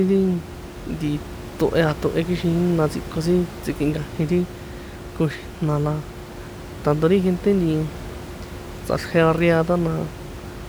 ri nti tohe a tohe kixin jína tsꞌikon sin tsikꞌinkajin ri koxi̱jna̱ la, tanto ri gente nti, tsꞌaxrje arriada na,